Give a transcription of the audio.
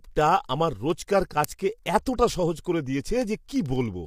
অ্যাপটা আমার রোজকার কাজকে এতটা সহজ করে দিয়েছে যে কি বলবো!